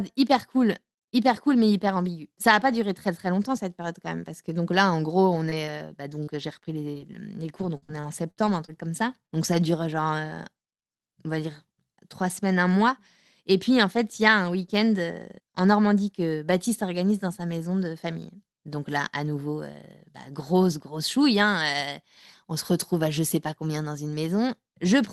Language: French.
hyper cool. Hyper cool, mais hyper ambiguë. Ça n'a pas duré très très longtemps cette période quand même, parce que donc là, en gros, on est, euh, bah, donc j'ai repris les, les, cours, donc on est en septembre, un truc comme ça. Donc ça dure genre on va dire, trois semaines, un mois. Et puis, en fait, il y a un week-end euh, en Normandie que Baptiste organise dans sa maison de famille. Donc là, à nouveau, euh, bah, grosse, grosse chouille. Hein, euh, on se retrouve à je sais pas combien dans une maison. Je